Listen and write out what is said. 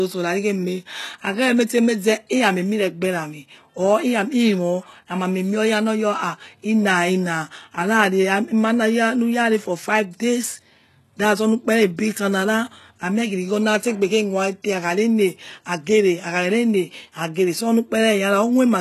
rakikhemeh ami meze iramoi mi regbe rami or eh mor hamai oya nor your ha inaina harare hamema nuyare for five days that is oni ukpere big sallah ra ami efhi righo natsa egbeke murate akhare ne agere akharene agere raki